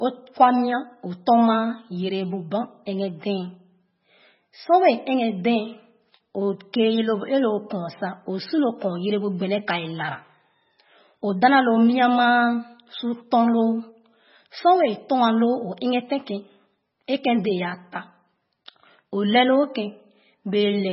o kwa mia o tom maa yere bu banh ɛojhɛ dee sor wɛɛ ɛghɛ dee o kee ye elo kɔɔn osu lo kɔɔn yere bu gbene ka e lala o dana lo mia maa su tom loo sor wɛɛ tom loo o ɛghe ten ken e ken dee a ta o lɛ loo ken bee